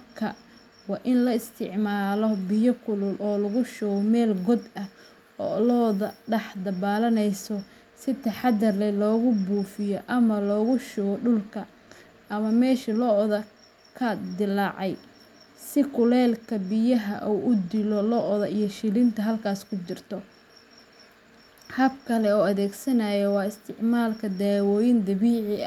waa in la isticmaalo biyo kulul oo lagushubo mel god ah oo loda dax dabalaneso si taxaddar leh loogu buufiyo ama loogu shubo dhulka ama meeshii loddu ka dillaacay, si kulaylka biyaha uu u dilo l shilinta halkaas ku jirta. Hab kale oo la adeegsado waa isticmaalka daawooyin dabiici